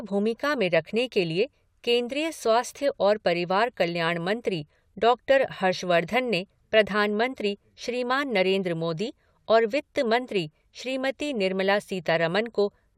भूमिका में रखने के लिए केंद्रीय स्वास्थ्य और परिवार कल्याण मंत्री, डॉक्टर हर्षवर्धन ने प्रधानमंत्री, श्रीमान नरेन्द्र मोदी और वित्त मंत्री श्रीमती निर्मला सीतारमन को